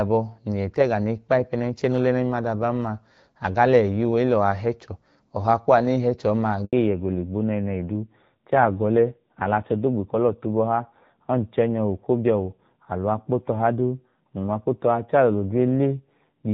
abọ le yẹ t’ega ne kpaipẹ nẹnchẹ no l’ẹnẹn mla da ban ma, aga l’ẹhi y’uwa elọha hẹ chwọ. Ọha kuwa nehẹ chuwọ ọmaa ge y’ẹgo l’igbo nẹhi duu chẹẹ agọle al’ach adogbe kọ lọ tubọha, ọnchẹngyọo okobiao aluwa kpo tọha duu, nluwa kpotoha chẹẹ alọ l’odre le,